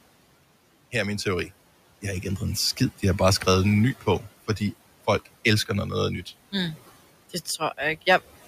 her er min teori, de har ikke ændret en skid, de har bare skrevet en ny på, fordi folk elsker noget, noget nyt. Mm. Det tror jeg ikke. Jeg,